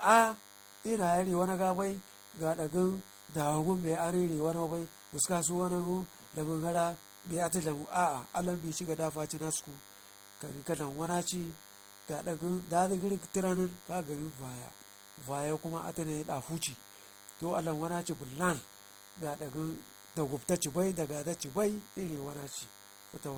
aa l'yuna naye riwanaga bai gaada gən dawun be anii rii wano bai gusku kasu wano wun dlamin gara be atu dlamu aa adlam bici gadavaci na suku, kayi ka dlam wanna ci gaada gən ɗadigərik lera gənik veya vaya kuma atune dafuci to adlam wann aci blan gaada gən dagu btaci bai da gadaci bai l'ri wanaci fatawanke,